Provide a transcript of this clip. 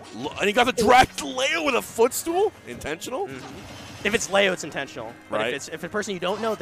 -hmm. And he got the direct Leo with a footstool? Intentional? Mm -hmm. If it's Leo, it's intentional. But right. if it's if a person you don't know,